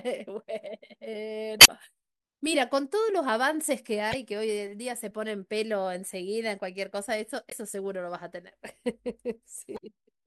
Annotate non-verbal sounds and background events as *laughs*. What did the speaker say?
Bueno, mira, con todos los avances que hay, que hoy en día se ponen pelo enseguida en cualquier cosa, eso, eso seguro lo vas a tener. *laughs* Sí.